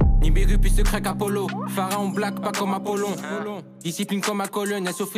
secret qu'Apollo. Pharaon black, pas comme Apollon. Discipline comme à colonne, elle frise